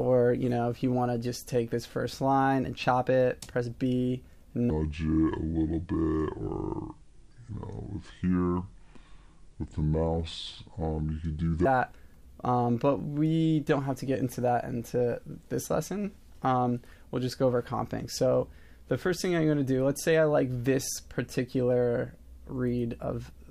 or, you know, if you want to just take this first line and chop it, press B, nudge it a little bit, or, you know, with here, with the mouse, um, you could do that. Um, but we don't have to get into that into this lesson. Um, we'll just go over comping. So the first thing I'm going to do, let's say I like this particular read of